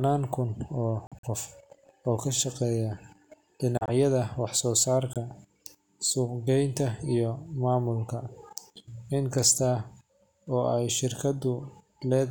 kun oo qof oo ka shaqeeya dhinacyada wax-soo-saarka, suuq-geynta, iyo maamulka. Inkasta oo ay shirkaddu